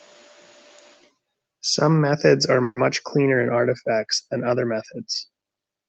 Some methods are much cleaner in artifacts than other methods.